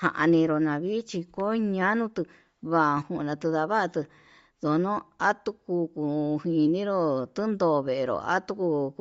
kauni kununravichí, ko'o ñanuu tuu vangunatu ndavatu ndono atu junju njuinero tundovero atuu